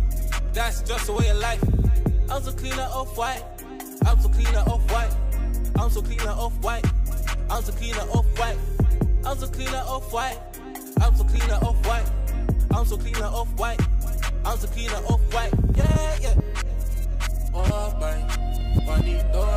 That's just the way of life. I'm so clean her off white. I'm so clean her off white. I'm so clean her off white. I'm so clean her off white. I'm so clean her off white. I'm so clean her off white. I'm so clean her off white. I'm so clean her off white. Yeah, yeah.